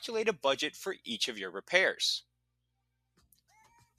calculate a budget for each of your repairs.